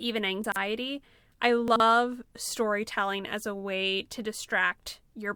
even anxiety. I love storytelling as a way to distract your